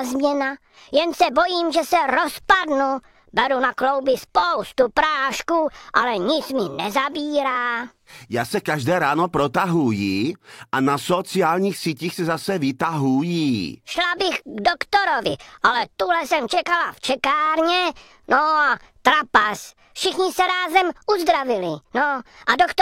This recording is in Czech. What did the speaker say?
změna, jen se bojím, že se rozpadnu. Beru na klouby spoustu prášku, ale nic mi nezabírá. Já se každé ráno protahuji a na sociálních sítích se zase vytahují. Šla bych k doktorovi, ale tuhle jsem čekala v čekárně, no a trapas všichni se rázem uzdravili. No a doktor